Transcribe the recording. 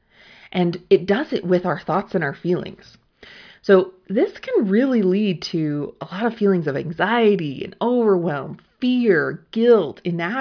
And it does it with our thoughts and our feelings. So, this can really lead to a lot of feelings of anxiety and overwhelm, fear, guilt,